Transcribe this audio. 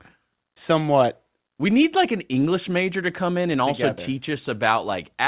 somewhat we need like an English major to come in and also together. teach us about like